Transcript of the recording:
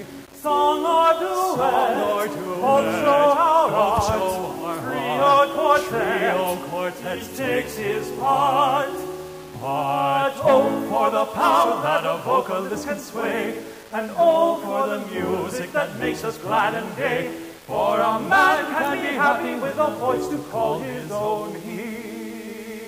Song or duet, or duet also our also trio quartet, trio quartet, each takes his part. But oh, for the power that a vocalist can sway, and oh, for the music that makes us glad and gay, for a man can be happy with a voice to call his own. He